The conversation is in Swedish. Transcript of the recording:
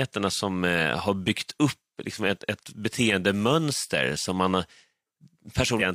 som eh, har byggt upp liksom ett, ett beteendemönster som man personen egentligen